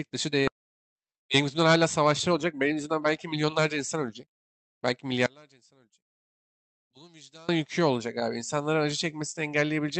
dışı diyebiliriz Benim yüzümden hala savaşlar olacak. Benim yüzümden belki milyonlarca insan ölecek. Belki milyarlarca insan ölecek. Bunun vicdan yükü olacak abi. İnsanların acı çekmesini engelleyebilecekken